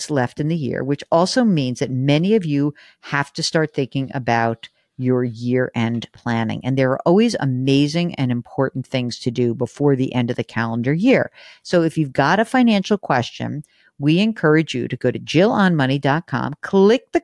left in the year, which also means that many of you have to start thinking about your year end planning. And there are always amazing and important things to do before the end of the calendar year. So if you've got a financial question, we encourage you to go to jillonmoney.com, click the